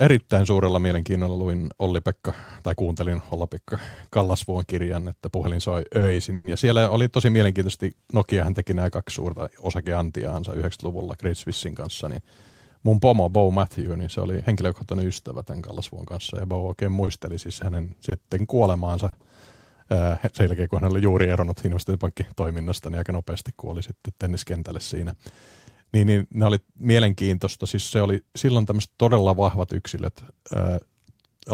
erittäin suurella mielenkiinnolla luin Olli-Pekka, tai kuuntelin olli pekka Kallasvuon kirjan, että puhelin soi öisin. Ja siellä oli tosi mielenkiintoisesti, Nokiahan teki nämä kaksi suurta osakeantiaansa 90-luvulla Credit Suissein kanssa, niin mun pomo Bo Matthew, niin se oli henkilökohtainen ystävä tämän Kallasvuon kanssa ja Bo oikein muisteli siis hänen sitten kuolemaansa sen jälkeen, kun hän oli juuri eronnut investointipankkitoiminnasta, niin aika nopeasti kuoli sitten tenniskentälle siinä. Niin, niin ne oli mielenkiintoista, siis se oli silloin tämmöiset todella vahvat yksilöt, ää,